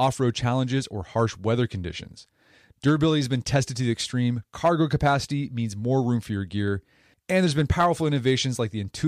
off road challenges or harsh weather conditions. Durability has been tested to the extreme, cargo capacity means more room for your gear, and there's been powerful innovations like the intuitive